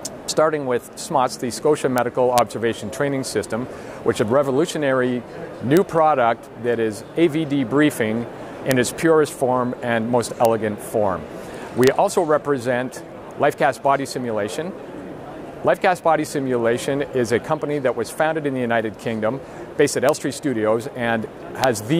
starting with SMOTS, the Scotia Medical Observation Training System, which is a revolutionary new product that is AV debriefing in its purest form and most elegant form. We also represent Lifecast Body Simulation. Lifecast Body Simulation is a company that was founded in the United Kingdom, based at Elstree Studios, and has the